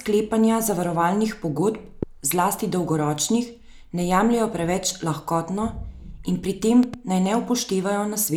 sklepanja zavarovalnih pogodb, zlasti dolgoročnih, ne jemljejo preveč lahkotno in pri tem naj ne upoštevajo